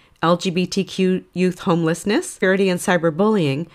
LGBTQ youth homelessness, cybersecurity and cyberbullying,